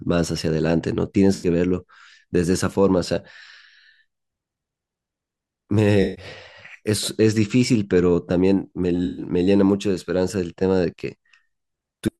más hacia adelante, ¿no? Tienes verlo desde esa forma, o sea, me, es, es difícil, pero también me, me llena mucho de esperanza el tema de que